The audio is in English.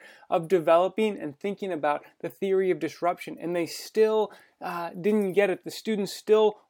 of developing and thinking about the theory of disruption, and they still uh, didn't get it. The students still